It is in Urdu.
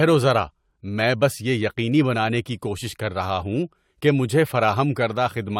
ذرا، میں بس یہ یقینی بنانے کی کوشش کر رہا ہوں کہ مجھے فراہم کردہ خدمات